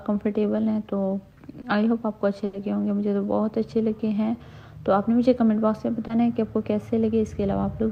comfortable हैं तो I hope आपको अच्छे लगे होंगे मुझे तो बहुत अच्छे लगे हैं तो आपने मुझे कमेंट बॉक्स में बताना है कि आपको कैसे लगे इसके अलावा आप लोग